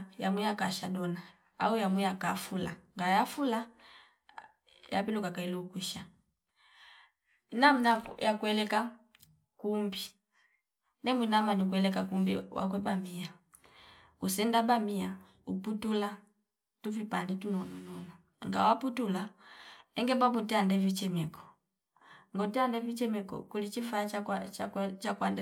yamuya kasha dona au yamuya kafula ngaya fula yapiluka kailu kusha namna yakueleka kumbi nemwinama ni kuelekea kundio wakwepa mia kusenda bamia uputula utu vipande tunono nomo ngawa putula enge bapu tane ndeve chenyengo nguta ndevi chemeko kulichi fa chakua- chakua- chakuandelivi